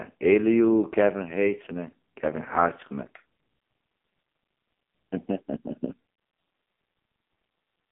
Ele e o Kevin Hart, né? Kevin Hart, como é?